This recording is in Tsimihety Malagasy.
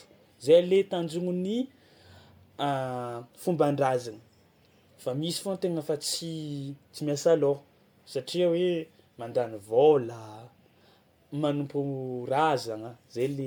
zay le tanjognon'ny fomban-drazagna fa misy fao an-tegna fa tsy tsy miasa lôha satria hoe mandany vôla, manompo razagna zay le